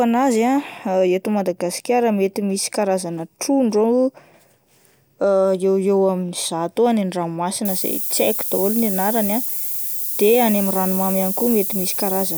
an'azy eh eto Madagasikara misy karazana trondro eo eo amin'ny zato eo any an-dranomasina izay tsy haiko daholo ny anarany ah, de any amin'ny ranomamy ihany koa mety misy karazany